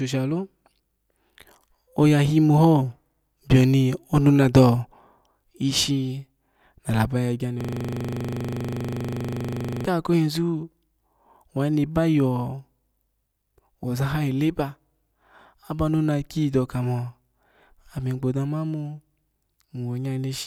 lo oya yimu ho bioni onuna dawo isina laba yagya ni kaha koyezu wayi ni bayo ozaha yileba, aba nuna kiyi kawo damo amu gboza mamo ny wonya neshi